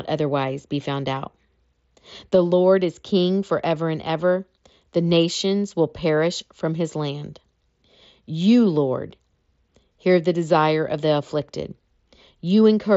otherwise be found out. The Lord is king forever and ever. The nations will perish from his land. You, Lord, hear the desire of the afflicted. You encourage